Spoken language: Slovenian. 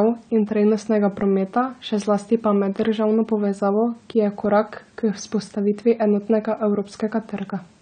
in trajnostnega prometa, še zlasti pa meddržavno povezavo, ki je korak k vzpostavitvi enotnega evropskega trga.